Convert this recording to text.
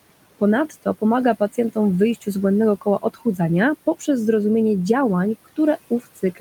Ponadto pomaga pacjentom w wyjściu z błędnego koła odchudzania poprzez zrozumienie działań, które ów cykl